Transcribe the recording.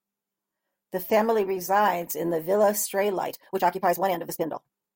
The family resides in the Villa Straylight, which occupies one end of the spindle.